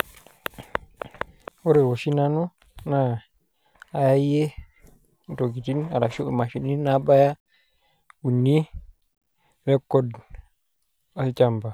Ore oshi nanu naa kayayie ntokitin arashu imashinini nabaya uni record olchamba